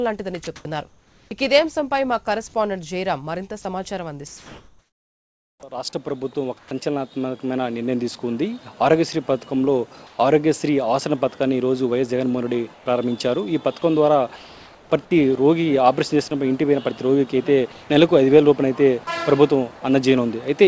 లాంటిదని చెప్తున్నారు ఇక ఇదే అంశంపై మా కరెస్పాండెంట్ జయరాం మరింత సమాచారం అందిస్తారు రాష్ట్ర ప్రభుత్వం ఒక సంచలనాత్మకమైన నిర్ణయం తీసుకుంది ఆరోగ్యశ్రీ పథకంలో ఆరోగ్యశ్రీ ఆసన పథకాన్ని ఈరోజు వైఎస్ జగన్మోహన్ రెడ్డి ప్రారంభించారు ఈ పథకం ద్వారా ప్రతి రోగి ఆపరేషన్ చేసినప్పుడు ఇంటి పైన ప్రతి రోగికి అయితే నెలకు ఐదు వేల రూపాయలైతే ప్రభుత్వం అందజేయనుంది అయితే